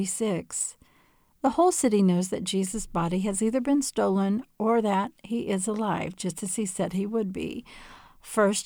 36. The whole city knows that Jesus' body has either been stolen or that he is alive, just as he said he would be. First,